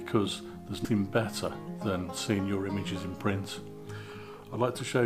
because there's nothing better than seeing your images in print. I'd like to show